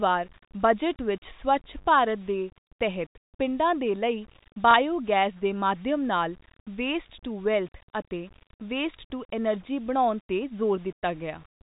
ਵਾਰ budget ਵਿੱਚ ਸਵੱਛ ਭਾਰਤ ਦੇ ਤਹਿਤ ਪਿੰਡਾਂ ਦੇ ਲਈ ਬਾਇਓ ਗੈਸ ਦੇ ਮਾਧਿਅਮ ਨਾਲ ਵੇਸਟ ਟੂ ਵੈਲਥ ਅਤੇ ਵੇਸਟ ਟੂ ਐਨਰਜੀ ਬਣਾਉਣ ਤੇ ਜ਼ੋਰ ਦਿੱਤਾ ਗਿਆ।